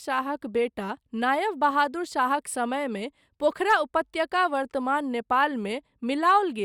शाहक बेटा नायव बहादुर शाहक समयमे पोखरा उपत्यका वर्तमान नेपालमे मिलाओल